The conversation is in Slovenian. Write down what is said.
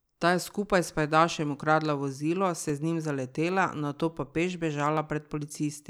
Ta je skupaj s pajdašem ukradla vozilo, se z njim zaletela, nato pa peš bežala pred policisti.